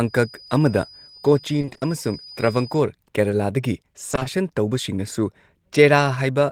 ꯇꯥꯡꯀꯛ ꯑꯃꯗ ꯀꯣꯆꯤꯟ ꯑꯃꯁꯨꯡ ꯇ꯭ꯔꯚꯟꯀꯣꯔ ꯀꯦꯔꯂꯗ ꯒꯤ ꯁꯥꯁꯟ ꯇꯧꯕꯁꯤꯡꯅꯁꯨ ꯆꯦꯔꯥ ꯍꯥꯏꯕ